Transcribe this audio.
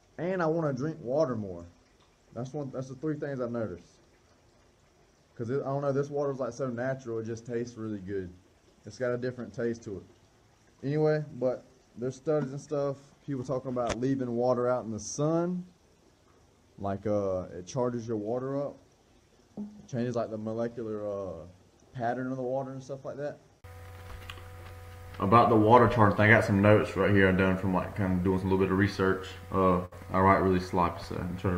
And I want to drink water more. That's one. That's the three things I've noticed. Cause it, I don't know, this water's like so natural. It just tastes really good. It's got a different taste to it anyway, but there's studies and stuff. People talking about leaving water out in the sun, like uh, it charges your water up, it changes like the molecular uh, pattern of the water and stuff like that. About the water chart, I got some notes right here I done from like kind of doing a little bit of research. Uh, I write really sloppy, so I'm trying to